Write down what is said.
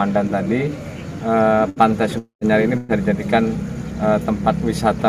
komandan tadi eh, Pantai Anyar ini bisa dijadikan eh, tempat wisata